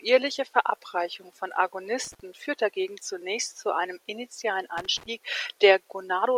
Verabreichung von Agonisten führt dagegen zunächst zu einem initialen Anstieg der